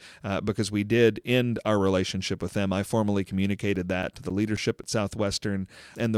uh, because we did end our relationship with them. I formally communicated that to the leadership at Southwestern. And the